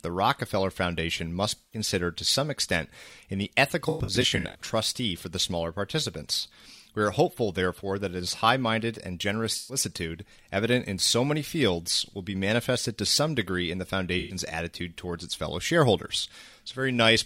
the Rockefeller Foundation must considered to some extent in the ethical position of trustee for the smaller participants. We are hopeful, therefore, that his high minded and generous solicitude, evident in so many fields, will be manifested to some degree in the foundation's attitude towards its fellow shareholders. It's a very nice